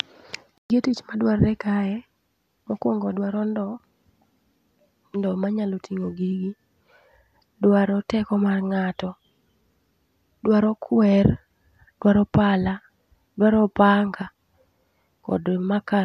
Gige tich ma dwarore kae mokuongo dwaro ndo, ndo manyalo ting'o gigi, dwaro teko mar ng'ato, dwaro kwer, dwaro pala dwaro opanga kod makas